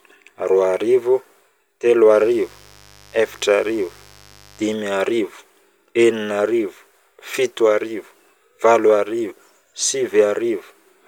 roa arivo, telo arivo, efatra arivo, dimy arivo, enina arivo, fito arivo, valo arivo, sivy arivo,